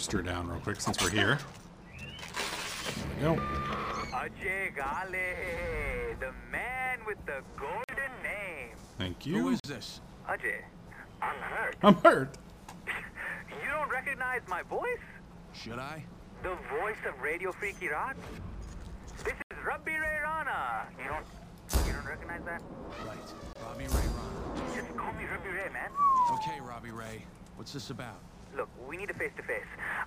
poster down real quick since we're here. There go. Ajay Ghale, the man with the golden name. Thank you. Who is this? Ajay, I'm hurt. I'm hurt. you don't recognize my voice? Should I? The voice of Radio Free Kyrat. This is Rabi Ray Rana. You don't, you don't recognize that? Right, Rabi Ray Rana. Just call me Rabi Ray, man. Okay, Rabi Ray. What's this about? Look, we need a face-to-face. -face. to face